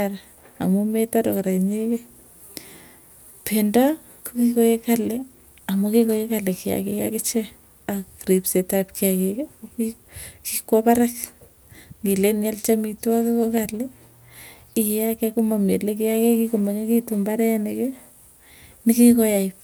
amuu metare kora inyekei, pendo kokikoek kali amuu kikoek kali kiagik akiche ak ripset ap kiagiki, kokikwa parak. Ngilen ialchi amitwogik ko kali iae kii komamii olekeae kii kikomengekitu, mbareniki nikikoyai